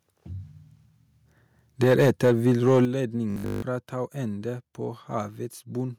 Deretter vil rørledningen fra Tau ende på havets bunn.